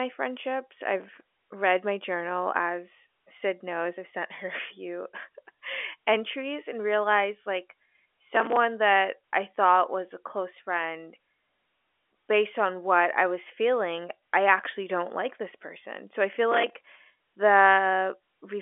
my friendships. I've read my journal as Sid knows. I've sent her a few entries and realized like someone that I thought was a close friend, based on what I was feeling, I actually don't like this person. So I feel like the